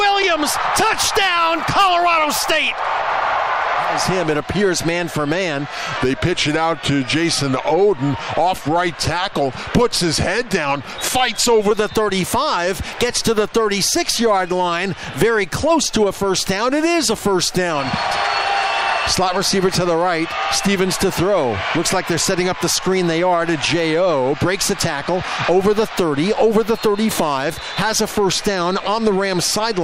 Williams. Touchdown, Colorado State. As him, it appears man for man. They pitch it out to Jasen Oden, off right tackle, puts his head down, fights over the 35, gets to the 36 yard line, very close to a first down. It is a first down. Slot receiver to the right. Stevens to throw. Looks like they're setting up the screen. They are to J.O. Breaks the tackle over the 30, over the 35. Has a first down on the Rams sideline.